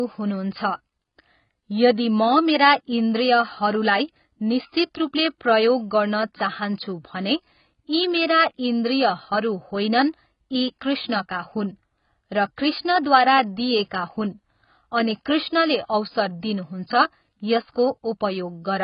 हुनुहुन्छ, यदि म मेरा इन्द्रियहरूलाई निश्चित रूपले प्रयोग गर्न चाहन्छु भने यी मेरा इन्द्रियहरू होइनन् यी कृष्णका हुन् र कृष्णद्वारा दिइएका हुन् अनि कृष्णले अवसर दिनुहुन्छ, यसको उपयोग गर।